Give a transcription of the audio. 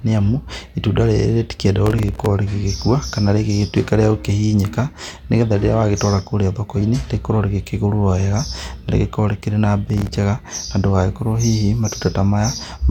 Nĩ amu itunda rĩrĩ rĩtikĩendaga rĩgakorwo rĩgĩkua kana rĩgĩtuĩka rĩagũkĩhihinyĩka, nĩ getha rĩrĩa wagĩtwra kũrĩa thoko-inĩ rĩkorwo rĩgĩkĩgũrwo wega. Na rĩkorwo rĩkĩrĩ na mbei njega na ndũgagĩkorwo hihi matunda ta maya